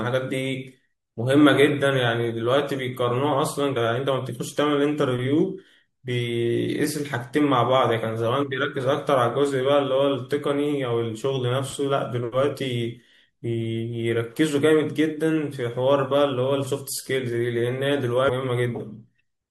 الحاجات دي مهمه جدا يعني دلوقتي بيقارنوها اصلا يعني انت ما بتخش تعمل انترفيو بيقيس الحاجتين مع بعض يعني كان زمان بيركز اكتر على الجزء بقى اللي هو التقني او الشغل نفسه لا دلوقتي بيركزوا جامد جدا في حوار بقى اللي هو السوفت سكيلز دي لان هي دلوقتي مهمه جدا